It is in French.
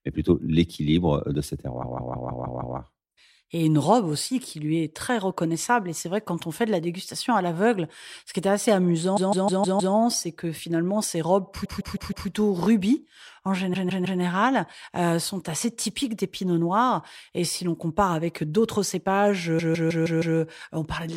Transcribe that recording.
mais plutôt l'équilibre de ces terroirs et une robe aussi qui lui est très reconnaissable. Et c'est vrai que quand on fait de la dégustation à l'aveugle, ce qui était assez amusant, c'est que finalement ces robes plutôt rubis en général, euh, sont assez typiques des pinots noirs. Et si l'on compare avec d'autres cépages, euh, on parlait de la